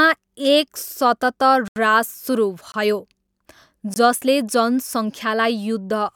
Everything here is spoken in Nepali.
एक सतत ह्रास सुरु भयो जसले जनसङ्ख्यालाई युद्धअघिका